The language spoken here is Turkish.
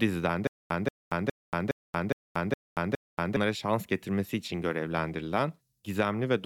diziden de insanlara şans getirmesi için görevlendirilen gizemli ve